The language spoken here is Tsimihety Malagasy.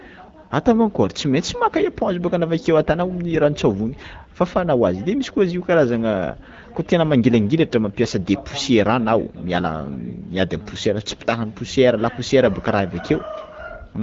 atao mankôry tsy maintsy maka eponge boka anao avakeo ataonao amin'ny ranotsavony fafanao azy de misy koa izy io ko karazana koa tianao mangilangilatra mampiasa depoussierant anao miala miady posiera tsy hipetahan'ny posiera laposiera boka raha avakeo